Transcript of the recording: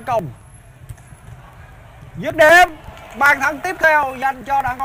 công dứt điểm bàn thắng tiếp theo dành cho đặng